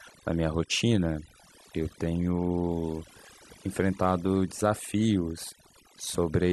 na minha rotina. Eu tenho enfrentado desafios